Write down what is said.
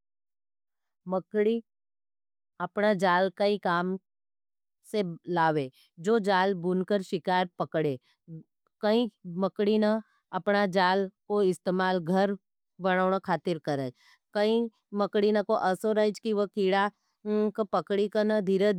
मकडी अपना जाल कई काम से लावे, जो जाल बुन कर शिकार पकडे। कई मकडीना अपना जाल को इस्तेमाल घर बनाउने खातिर करें। कई मकडीना को असो रहेज कि वो कीड़ा को पकड़ी करें,